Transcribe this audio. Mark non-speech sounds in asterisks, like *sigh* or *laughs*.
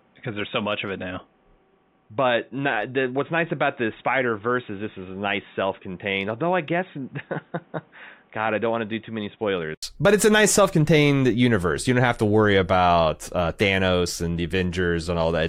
because there's so much of it now. But not, the, what's nice about the Spider Verse is this is a nice self-contained. Although I guess *laughs* God, I don't want to do too many spoilers, but it's a nice self-contained universe. You don't have to worry about uh, Thanos and the Avengers and all that.